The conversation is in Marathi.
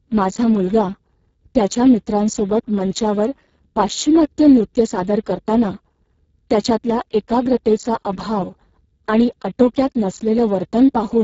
माझा मुलगा त्याच्या मित्रांसोबत मंचावर पाश्चिमात्य नृत्य सादर करताना त्याच्यातला एकाग्रतेचा अभाव आणि आटोक्यात नसलेलं वर्तन पाहून